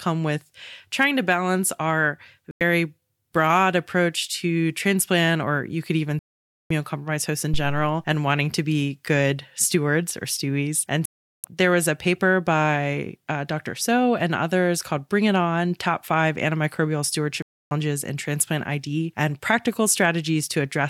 come with trying to balance our very broad approach to transplant, or you could even immunocompromised hosts in general, and wanting to be good stewards or stewies. And there was a paper by uh, Dr. So and others called Bring It On Top Five Antimicrobial Stewardship Challenges in Transplant ID and Practical Strategies to Address